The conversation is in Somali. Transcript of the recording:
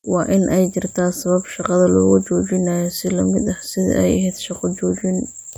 Waa in ay jirtaa sabab shaqada looga joojinayo si la mid ah sidii ay ahayd shaqo-joojin.